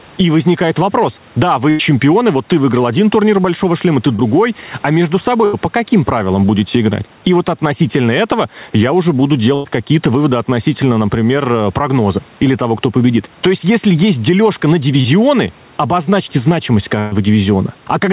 и возникает вопрос, да, вы чемпионы, вот ты выиграл один турнир Большого Шлема, ты другой, а между собой вы по каким правилам будете играть? И вот относительно этого я уже буду делать какие-то выводы относительно, например, э, прогноза или того, кто победит. То есть если есть дележка на дивизионы, обозначьте значимость каждого дивизиона. А когда